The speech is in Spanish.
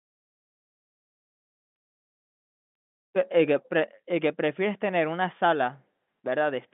Pe- El que, pre- el que prefieres tener una sala, ¿verdad? De